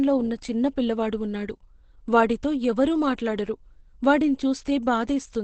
ఉన్న చిన్న పిల్లవాడు ఉన్నాడు, వాడితో ఎవరూ మాట్లాడరు. వాడిని చూస్తే బాధేస్తుంది.